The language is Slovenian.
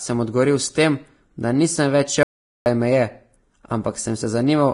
sem odgovoril s tem, da nisem več šel meje, ampak sem se zanimal